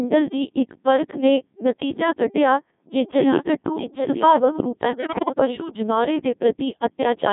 मंडल दी इक परख ने नतीजा कड्ढेआ जे जल्लीकट्टू सभावक रूपै कन्ने पशु जनौरें दे प्रति अत्याचारी